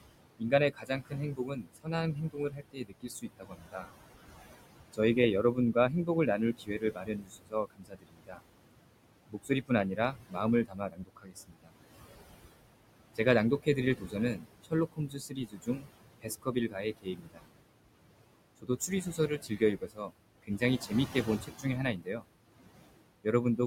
인간의 가장 큰 행복은 선한 행동을 할 때 느낄 수 있다고 합니다. 저에게 여러분과 행복을 나눌 기회를 마련해 주셔서 감사드립니다. 목소리뿐 아니라 마음을 담아 낭독하겠습니다. 제가 낭독해 드릴 도서는 셜록 홈즈 시리즈 중 베스커빌가의 개입니다. 저도 추리소설을 즐겨 읽어서 굉장히 재밌게 본 책중에 하나인데요. 여러분도